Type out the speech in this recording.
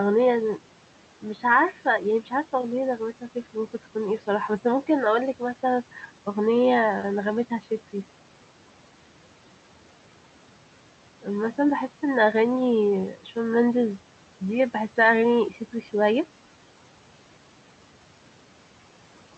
أغنية مش عارفة يعني مش عارفة أغنية نغمتها صيف ممكن تكون إيه بصراحة بس ممكن أقول لك مثلا أغنية نغمتها شتوي مثلا بحس إن أغاني شون مندز دي بحسها أغاني شتوي شوية